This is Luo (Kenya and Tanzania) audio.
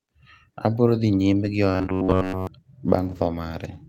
abiro dhi nyime gi ohand wuonwa bang' tho mare